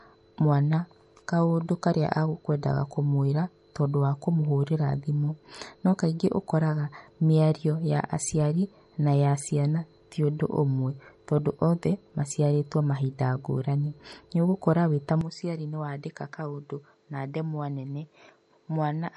mwana kaũndũ karĩa akwendaga kũmwĩra tondũ wa kũmũhũrĩra thimũ, no kaingĩ ũkoraga mĩario ya aciari na ya ciana ti ũndũ ũmwe tondũ othe maciarĩtwo mahinda ngũrani, nĩ ũgũkora wĩta mũciari nĩ wandĩka kaũndũ na ndemwa nene mwana